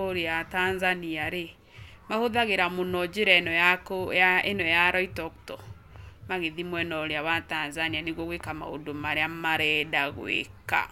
kũrĩa Tanzania-rĩ, mahũthagĩra mũno njĩra ĩno ya Oloitoktok, magĩthiĩ mwena ũrĩa wa Tanzanaia nĩguo gwĩka maũndũ marĩa marenda gwĩka.